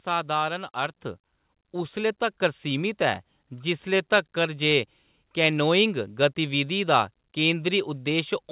सधारण अर्थ उसले तक्कर सीमत ऐ जिसले तक्कर जे कैनोइंग गतिविधि दा केंदरी उद्देश